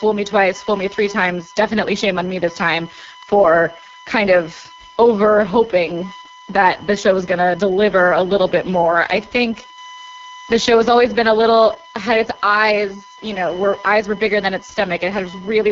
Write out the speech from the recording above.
fool me twice, fool me three times. Definitely shame on me this time for kind of over hoping that the show is going to deliver a little bit more. I think the show has always been a little had its eyes, you know, where eyes were bigger than its stomach. It had really